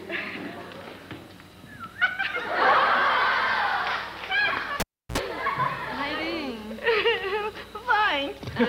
Um,